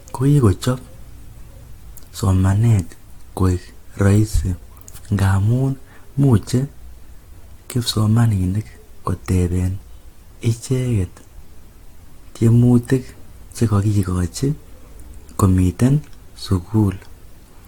ko kikochob somanet koik roisi ngamun imuche kipsomaninik koteben icheket tiemutik chekokikochi komiten sukul